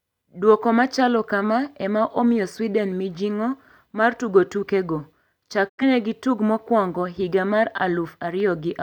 Duoko machalo kama ema omiyo Sweden mijing`o mar tugo tuke go chakre ne gitug mokwongo higa mar aluf ariyo gi